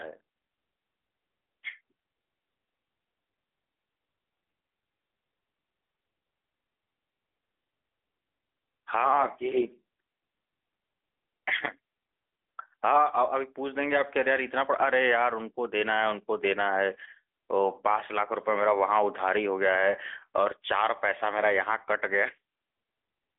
है हाँ कि हाँ अ- अभी पूछ देंगे आप कह रहे यार इतना पड़ अरे यार उनको देना है उनको देना है तो पांच लाख रुपए मेरा वहां उधारी हो गया है और चार पैसा मेरा यहाँ कट गया